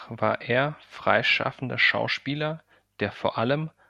war er freischaffender Schauspieler, der vor allem